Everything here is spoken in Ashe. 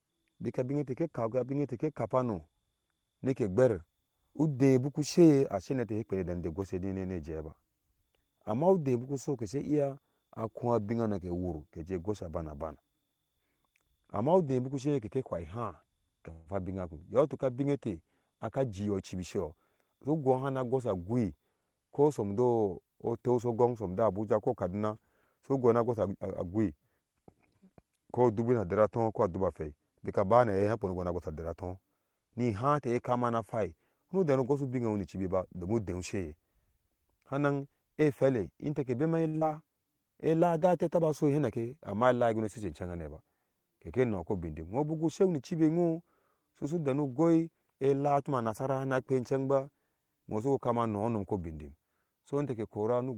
Bika abing ete ke kau ge bin ete ke kapa nó neke quer udeh biku sheye a sai ni yadda ete ke shishe dene je e goshe neje ba amma udeh biku so kese iya a kua bin anei ke wur keja goshe a bana bag amma udeh biku sheye kese whai hava kafa bing a wur yo tuk abing etee aka jiyo ichibi sheyo sugua ana gose a gui kobon do oteu so gogn som da abuja ko a kaduna su gua ana gosa agui ko dubu na dera atoo ko a dubu whei bika bana aei na gosa dera too ni haa ete na kana na whai suni uderuugosu biy awo ni chibi ba domin ude useye hannan ehwele inte ke beme eláá da eláá ete taba soi heneke sece nchenhomba kike. gno ko bindim nwo biku sewo ni chibi nwo susu denu ugoi elaa choma a nasara sana kwei in ching ba wo su kama mooi inom ko bindim so nite ke kora nu